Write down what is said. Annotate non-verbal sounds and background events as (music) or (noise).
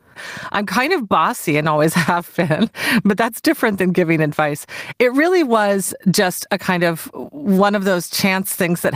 I'm kind of bossy and always (laughs) have been, but that's different than giving advice. It really was just a kind of one of those chance things that